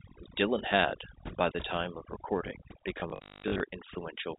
Dylan had, by the time of recording, become a popular, influential